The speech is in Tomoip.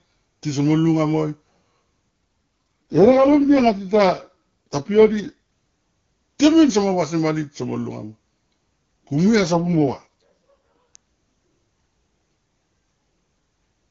tisomo lunga moi. Herek alum di anga tita pi o di timin somo vasi ma di somo lunga kumui anga sopu mo va,